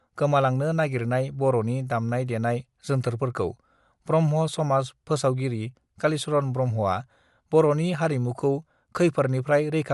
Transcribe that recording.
गोमालांनो नागिरनाय बरनि दामनाय देनाय जोन्थोरफोरखौ ब्रह्म समाज फोसावगिरि कालिचरण ब्रह्मआ बरनि हारिमुखौ खैफोरनिफ्राय रैखा